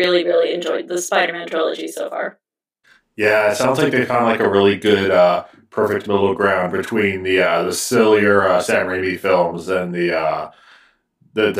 really enjoyed the Spider-Man trilogy so far. Yeah, it sounds like they found like a really good, uh, perfect middle ground between the uh, the sillier uh, Sam Raimi films and the uh, the the